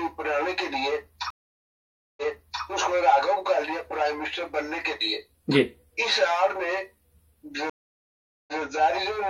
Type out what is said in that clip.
शरीफ बनाने के लिए उसको राघव कर लिया प्राइम मिनिस्टर बनने के लिए इस आड़ में जरदारी ने